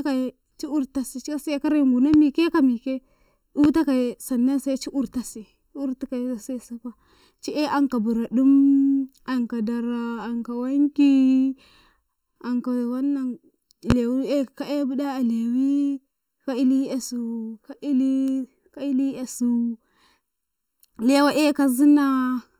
eutakaye ci urtasi ci kase kare ma guna mike ka mike eutakaye sannam seci urtasi ci urtukaye se sifa ci ae anka buraɗum anka daraa anka wanki anka wannan lewi ae ka ae buɗa a lewi kaili'yasu ka'ili kaili'yasuu lewai aeka zina